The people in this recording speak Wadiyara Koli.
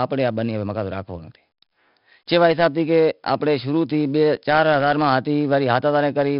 آنپڑی بنی رو مقاطو راکھو چیوا حساب تھیں شروع میں چار ہزار تھیں ہتی وڑے ہات ہزار سیں کری